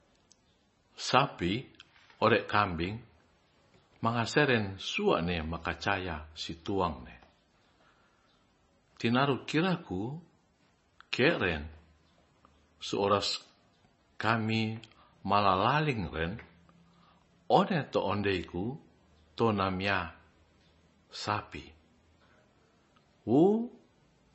Sapi ore'kambing mangaseren sua'ne makacaya situangne tinarukiraku ke'ren suoras kami malaling one'toondeiku tona'miya sapi wu